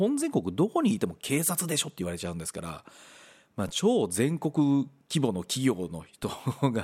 本全国どこにいても警察でしょって言われちゃうんですからまあ、超全国規模の企業の人